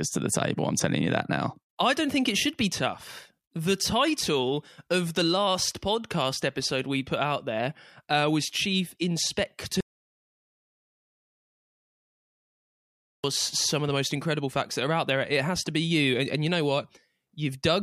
to the table. I'm telling you that now. I don't think it should be tough the title of the last podcast episode we put out there uh, was Chief Inspector source some of the most incredible facts that are out there, it has to be you. And, and you know what? You've dug